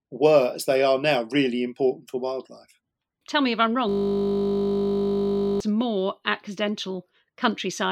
were, as they are now, really important for wildlife tell me if I'm wrong, more accidental countryside